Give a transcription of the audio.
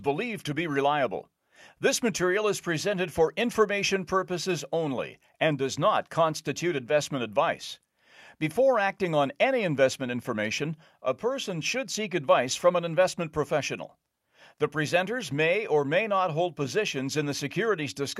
believed to be reliable. This material is presented for information purposes only and does not constitute investment advice. Before acting on any investment information, a person should seek advice from an investment professional. The presenters may or may not hold positions in the securities discussed